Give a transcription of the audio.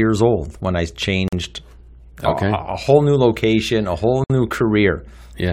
years old when I changed. Okay. A, a whole new location, a whole new career. Yeah.